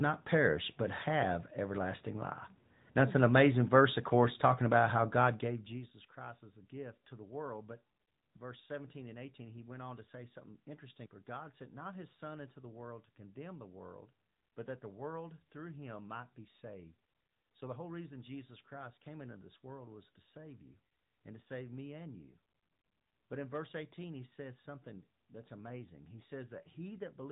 not perish but have everlasting life. That's an amazing verse, of course, talking about how God gave Jesus Christ as a gift to the world. But verse 17 and 18, he went on to say something interesting. For God sent not his Son into the world to condemn the world, but that the world through him might be saved. So the whole reason Jesus Christ came into this world was to save you and to save me and you. But in verse 18, he says something that's amazing. He says that he that